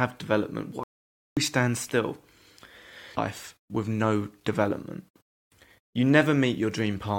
have development? What we stand still? life with no development. You never meet your dream